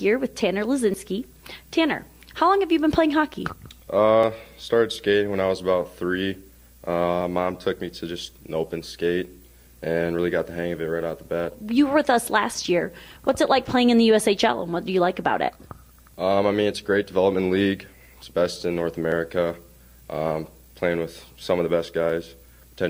here with Tanner Laczynski. Tanner, how long have you been playing hockey? Uh, started skating when I was about three. Uh, mom took me to just an open skate and really got the hang of it right out the bat. You were with us last year. What's it like playing in the USHL, and what do you like about it? Um, I mean, it's a great development league. It's best in North America. Um, playing with some of the best guys,